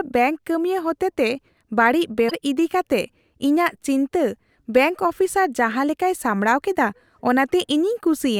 bank ᱠᱟᱹᱢᱤᱭᱟᱹ ᱦᱚᱛᱮᱛᱮ ᱵᱟᱹᱲᱤᱡ ᱵᱮᱣᱦᱟᱨ ᱤᱫᱤ ᱠᱟᱛᱮᱜ ᱤᱧᱟᱹᱜ ᱪᱤᱱᱛᱟᱹ ᱵᱮᱝᱠ ᱚᱯᱷᱤᱥᱟᱨ ᱡᱟᱦᱟᱸ ᱞᱮᱠᱟᱭ ᱥᱟᱢᱲᱟᱣ ᱠᱮᱫᱟ ᱚᱱᱟᱛᱮ ᱤᱧᱤᱧ ᱠᱩᱥᱤᱭᱮᱱᱟ